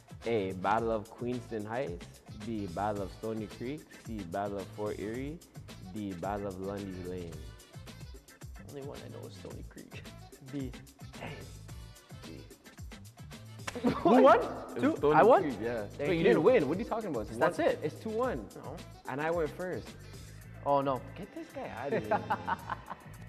A. Battle of Queenston Heights. B. Battle of Stony Creek. C. Battle of Fort Erie. D. Battle of Lundy Lane. only one I know is Stony Creek. B. Dang. B. Who won? Two. I won. Creek, yeah. Wait, you, you didn't win. What are you talking about? It's That's it. It's two one. No. And I went first. Oh no, get this guy out of here.